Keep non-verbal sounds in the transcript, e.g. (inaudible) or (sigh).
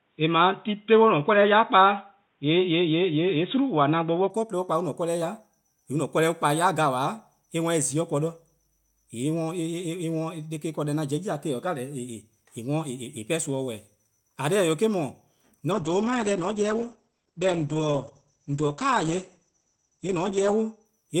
:mor ti nyni 'o on ye an-a' pehluh' yai' kpa, (hesitation) :yee' :gwie: :a na-a bo eh company mu-: :an 'kpa pehluh yai' :yee' an-a' pehluh an worn a kpa-a yai' gabaa', eh 'worn eh zi 'o ken, (hesitation) :yee' eh no deh 'an pobo ya gabaa' (hesitation) eh 'worn :eh 'worn :eh 'pehn son ken :wehbeh, :eh :korn dhih, eh 'dhu, :mor :on dhen ma-dhih deh :on ya-eh 'de :dee, deh :on dhen-a 'kaba-yor-eh :yee' :mor :on ya-eh 'de :dee,